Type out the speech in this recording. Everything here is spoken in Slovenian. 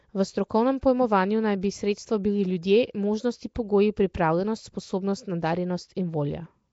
V strokovnem pojmovanju naj bi sredstvo bili ljudje, možnosti, pogoji, pripravljenost, sposobnost, nadarjenost in volja.